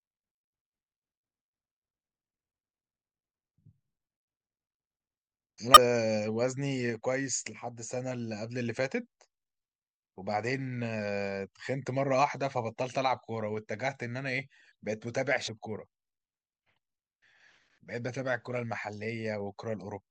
أنا آه، وزني كويس لحد السنة اللي قبل اللي فاتت وبعدين آه، اتخنت مره واحده فبطلت العب كوره واتجهت ان انا ايه بقيت متابع للكوره بقيت بتابع الكوره المحليه والكوره